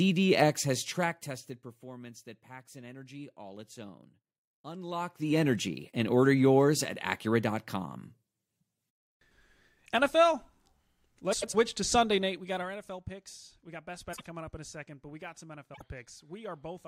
ZDX has track tested performance that packs an energy all its own. Unlock the energy and order yours at Acura.com. NFL. Let's switch to Sunday, Nate. We got our NFL picks. We got best bets coming up in a second, but we got some NFL picks. We are both